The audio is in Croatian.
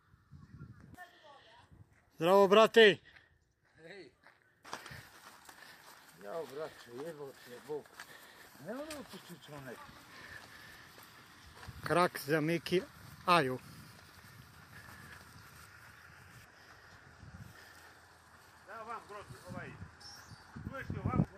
Zdravo, brate! Hej! Jao, braće, Bog. Ne ono Krak za Miki Aju. Evo vam grob ovaj.